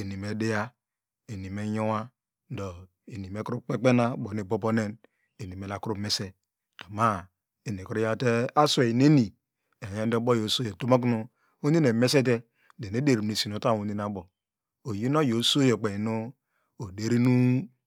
enimedia enime nyowa do eni mekru kpekpena ubo nu ibobo nen enimedakurn mese ma eni kru yate asewey neni enyonde ubo oyi osoyo utomokunu oho nu eni emeste do eni ederimenu eshi nu itany won ni abo oyi oyi osoyo kpenu oderin